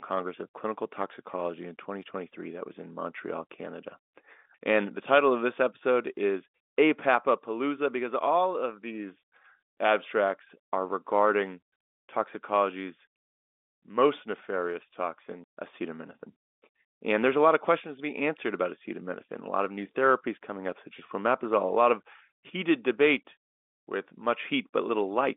Congress of Clinical Toxicology in 2023 that was in Montreal, Canada. And the title of this episode is APAPalooza because all of these abstracts are regarding toxicology's most nefarious toxin, acetaminophen. And there's a lot of questions to be answered about acetaminophen, a lot of new therapies coming up, such as fomepizole, a lot of heated debate with much heat but little light